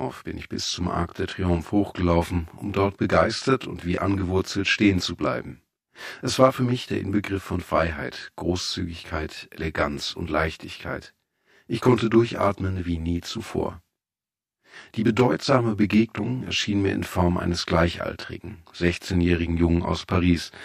hinauf bin ich bis zum Arc de Triomphe hochgelaufen, um dort begeistert und wie angewurzelt stehen zu bleiben. Es war für mich der Inbegriff von Freiheit, Großzügigkeit, Eleganz und Leichtigkeit. Ich konnte durchatmen wie nie zuvor. Die bedeutsame Begegnung erschien mir in Form eines gleichaltrigen, 16-jährigen Jungen aus Paris,